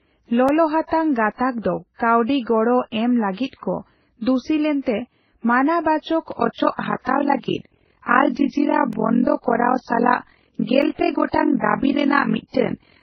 ᱞᱚᱞᱚᱦᱟᱛᱟᱝ ᱜᱟᱛᱟᱜ ᱫᱚ ᱠᱟᱣᱰᱤ ᱜᱚᱲᱚ ᱮᱢ ᱞᱟᱹᱜᱤᱫ ᱠᱚ ᱫᱩᱥᱤ ᱞᱮᱱᱛᱮ, ᱢᱟᱱᱟᱵᱟᱪᱚᱠ ᱚᱪᱚᱜ ᱦᱟᱛᱟᱣ ᱞᱟᱹᱜᱤᱫ ᱟᱞ ᱡᱤᱡᱤᱨᱟ ᱵᱚᱱᱫᱚ ᱠᱚᱨᱟᱣ ᱥᱟᱞᱟᱜ ᱜᱮᱞᱯᱮ ᱜᱚᱴᱟᱝ ᱫᱟᱹᱵᱤ ᱨᱮᱱᱟᱜ ᱢᱤᱫᱴᱟᱝ